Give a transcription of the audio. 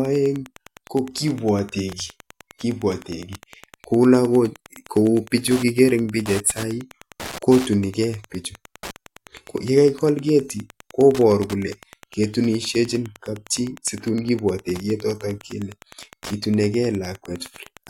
kora kutun kebuote kiit